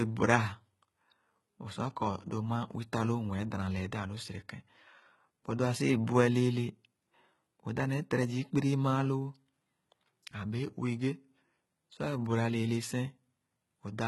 buera, õ sua kɔr lo mããn uwi ta loo wee dána lee daa-lu sere kèn"but” lo a sii bue lẽẽle, õ dãp nee tere zii kpirii mããr loo, a bẽẽ uwi ghe. Sor é buera lẽẽle sẽn, õ